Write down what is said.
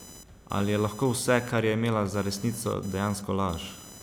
Ali je lahko vse, kar je imela za resnico, dejansko laž?